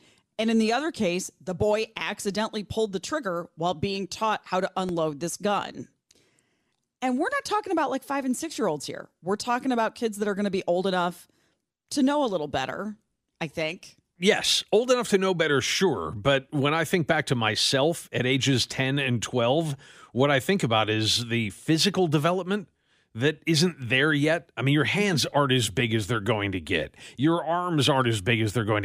And in the other case, the boy accidentally pulled the trigger while being taught how to unload this gun. And we're not talking about like five and six year olds here. We're talking about kids that are going to be old enough to know a little better I think. Yes, old enough to know better, sure. But when I think back to myself at ages 10 and 12, what I think about is the physical development that isn't there yet. I mean, your hands aren't as big as they're going to get. Your arms aren't as big as they're going